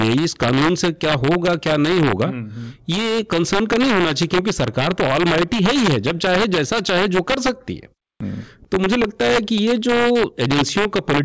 इस कानून से क्या होगा क्या नहीं होगा हम्म, हम्म। ये कंसर्न का नहीं होना चाहिए क्योंकि सरकार तो ऑल है ही है जब चाहे जैसा चाहे जो कर सकती है तो मुझे लगता है कि ये जो एजेंसियों का